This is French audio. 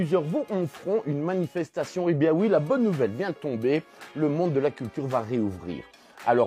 vont en front une manifestation. Et eh bien oui, la bonne nouvelle vient de tomber, le monde de la culture va réouvrir. Alors